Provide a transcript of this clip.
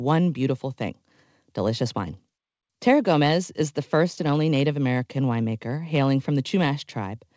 one beautiful thing delicious wine. Tara Gomez is the first and only Native American winemaker hailing from the Chumash tribe.